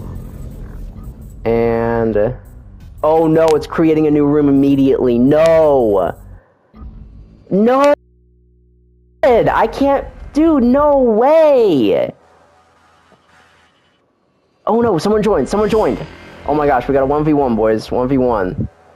And. Oh no, it's creating a new room immediately. No! No! dead! I can't... Dude, no way! Oh no, someone joined! Someone joined! Oh my gosh, we got a 1v1, boys. 1v1.